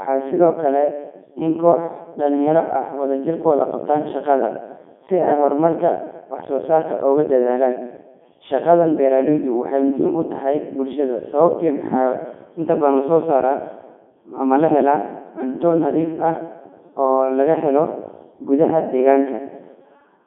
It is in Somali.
Waxay sidokale in kox dhalinyara ah wadajir kuwada qabtan shaqada si ay hormarka wax soosarka ooga dadaalan. Shaqadan beeralayda waxay muhiim u tahay bulshada sababto maxaa inta badan soosara ama lahela cunto nadiif ah oo lagahelo gudaha deeganka.